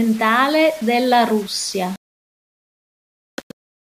occidentale della Russia.